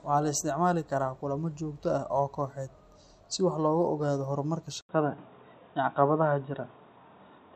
Waxaa la isticmaali karaa kulamo joogto ah oo kooxeed si wax looga ogaado horumarka shaqada iyo caqabadaha jira,